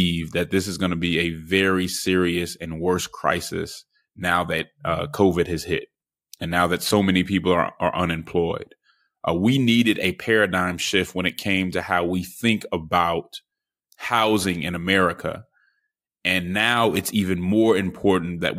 that this is going to be a very serious and worse crisis now that uh, COVID has hit. And now that so many people are, are unemployed, uh, we needed a paradigm shift when it came to how we think about housing in America. And now it's even more important that